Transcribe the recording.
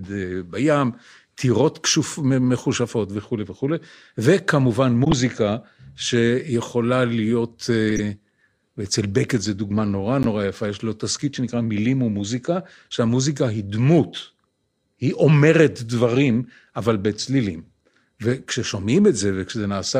בים. טירות כשופ... מחושפות וכולי וכולי, וכמובן מוזיקה שיכולה להיות, אה, אצל בקט זו דוגמה נורא נורא יפה, יש לו תסקית שנקרא מילים ומוזיקה, שהמוזיקה היא דמות, היא אומרת דברים, אבל בצלילים. וכששומעים את זה, וכשזה נעשה